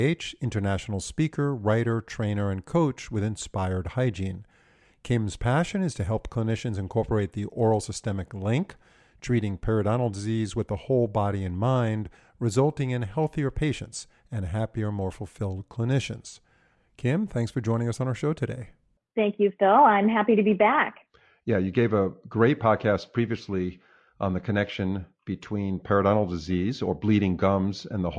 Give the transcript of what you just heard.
international speaker, writer, trainer, and coach with Inspired Hygiene. Kim's passion is to help clinicians incorporate the oral systemic link, treating periodontal disease with the whole body and mind resulting in healthier patients and happier, more fulfilled clinicians. Kim, thanks for joining us on our show today. Thank you, Phil. I'm happy to be back. Yeah, you gave a great podcast previously on the connection between periodontal disease or bleeding gums and the